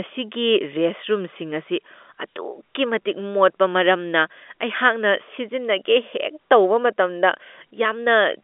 ꯑꯁꯤꯒꯤ ꯔꯦꯁꯠꯔꯨꯝꯁꯤꯡ ꯑꯁꯤ ꯑꯗꯨꯛꯀꯤ ꯃꯇꯤꯛ ꯃꯣꯠꯄ ꯃꯔꯝꯅ ꯑꯩꯍꯥꯛꯅ ꯁꯤꯖꯤꯟꯅꯒꯦ ꯍꯦꯛ ꯇꯧꯕ ꯃꯇꯝꯗ ꯌꯥꯝꯅ